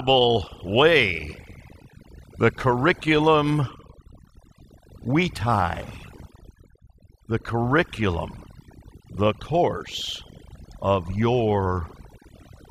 possible way. The curriculum we tie. the curriculum, the course of your